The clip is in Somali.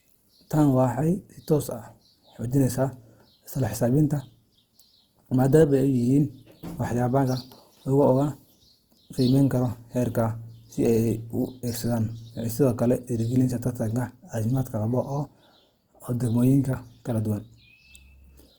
Tani waxay si toos ah u xoojinaysaa isla xisaabtanka, maadaama ay og yihiin in waxqabadkooda la ogaanayo lana qiimeynayo heer qaran. Dib u eegistaani waxay sidoo kale dhiirrigelisaa tartan caafimaad qaba oo u dhexeeya degmooyinka kala duwan.